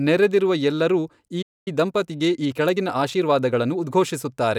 ನೆರೆದಿರುವ ಎಲ್ಲರೂ ಈ ದಂಪತಿಗೆ ಈ ಕೆಳಗಿನ ಆಶೀರ್ವಾದಗಳನ್ನು ಉಧ್ಘೋಷಿಸುತ್ತಾರೆ.